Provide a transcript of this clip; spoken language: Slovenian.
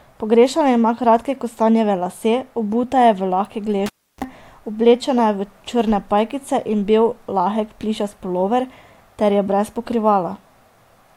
Pogrešana ima kratke kostanjeve lase, obuta je v lahke gležnjarje, oblečena je v črne pajkice in bel lahek plišast pulover ter je brez pokrivala.